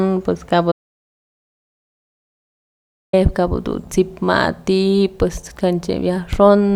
pues kap nejyë kap dun t'sip mat ti'i y pues janch tëm yajxon